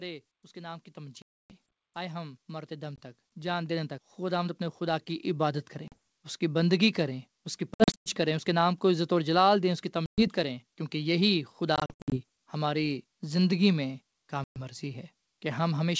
کرے اس کے نام کی تمجید آئے ہم مرتے دم تک جان دینے تک خدا ہم اپنے خدا کی عبادت کریں اس کی بندگی کریں اس کی پرستش کریں اس کے نام کو عزت اور جلال دیں اس کی تمجید کریں کیونکہ یہی خدا کی ہماری زندگی میں کامل مرضی ہے کہ ہم ہمیشہ